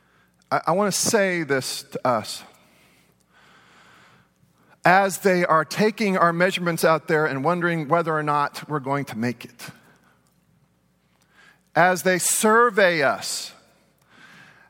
I, I want to say this to us. As they are taking our measurements out there and wondering whether or not we're going to make it, as they survey us,